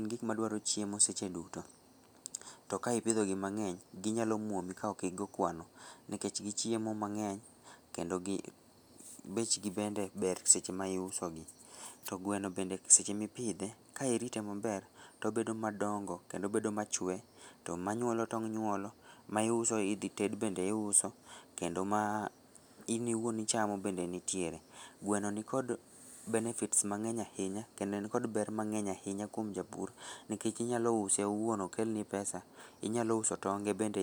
gikmadwarochiemo seche duto, to ka ipidhogi mang'eny, ginyalomwomi ka okigoo kwano nikech gichiemo mang'eny, kendo bechgi bende ber seche ma iusogi, to gweno bende seche mipidhe ka irite maber to obedo madongo kendo obedo machwe to manyuolo tong' nyuolo to ma iuso idhited be iuso, kendo ma in iwuon ichamo bende nitiere, gweno nikod benefits mang'eny ahinya kendo en kod ber mang'eny ahinya kwom japur , nikech inyalouse owuon okelni pesa, inyalouso tonge bende